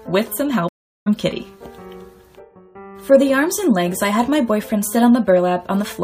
with some help from Kitty. For the arms and legs, I had my boyfriend sit on the burlap on the floor